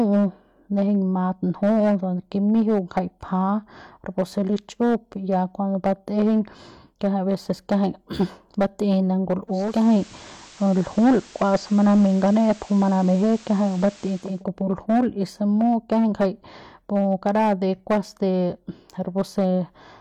nejeiñ mat nju'u donde kimijiu ngajay pja rapu se lichiup ya cuando bat'ejeiñ kiajay abecés kiajay bat'ey ne ngul'us kiajay ljul kua se manamey ngane'ep manameje kiajay bat'ey kupu ljul y se mut kiajay ngajay karat kuas de rapu se